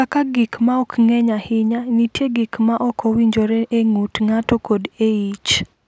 Kaka gik ma ok ng’eny ahinya, nitie gik ma ok owinjore e ng’ut ng’ato kod e ich.